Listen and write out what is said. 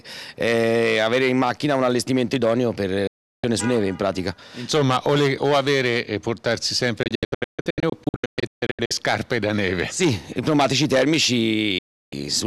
eh, avere in macchina un allestimento idoneo per trazione su neve in pratica. Insomma o, le, o, avere e eh, portarsi sempre dietro le catene oppure mettere le scarpe da neve. Sì, i pneumatici termici